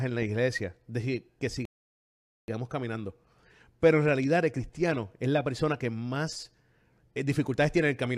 en la iglesia de que sigamos caminando, pero en realidad el cristiano es la persona que más eh, dificultades tiene en el camino